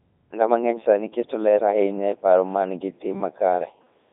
Oganda mang�eny sani keto ler ahinya e paro ma nigi tim makare .